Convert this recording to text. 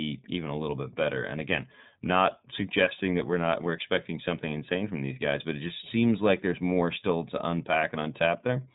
he even a little bit better? And again, not suggesting that we're not we're expecting something insane from these guys, but it just seems like there's more still to unpack and untap there,